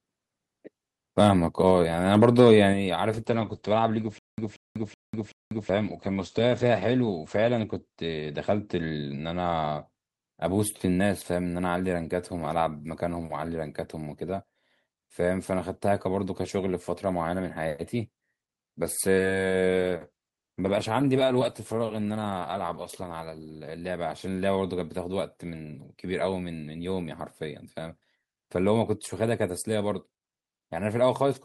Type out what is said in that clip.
فاهمك اه يعني انا برضو يعني عارف انت انا كنت بلعب ليج اوف فاهم وكان مستواي فيها حلو وفعلا كنت دخلت ال- ان انا ابوست الناس فاهم ان انا اعلي رانكاتهم العب مكانهم واعلي رانكاتهم وكده فاهم فانا خدتها كبرضو كشغل في فترة معينة من حياتي بس آه، ما بقاش عندي بقى الوقت الفراغ ان انا العب اصلا على اللعبه عشان اللعبه برضه كانت بتاخد وقت من كبير قوي من من يومي حرفيا فاهم فاللي هو ما كنتش واخدها كتسليه برضه يعني انا في الاول خالص